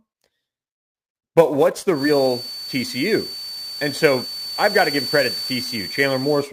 But what's the real TCU? And so I've got to give credit to TCU. Chandler Morris